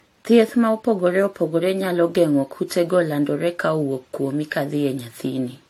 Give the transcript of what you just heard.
Thieth ma opogore opogore nyalo geng'o kute go landore ka owuok kuomi ka dhi e nyathini